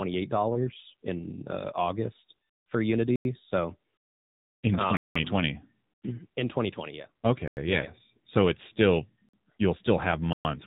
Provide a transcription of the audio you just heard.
twenty eight dollars in uh, August for Unity. So in 2020. Um, in 2020, yeah. Okay, yes. Yeah, yeah. So it's still you'll still have months